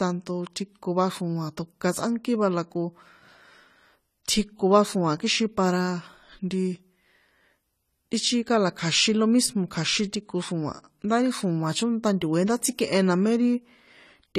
tanto tjiko va xro̱a̱n tjoka tsꞌákí va la ko tsjiko va xroan kixin para ntiiiii, í chíka la kja̱xin lo mismo kja̱xin tjiko xro̱a̱n ndá ri xro̱a̱n chónta ti ntoe ndá tsíkꞌe na mé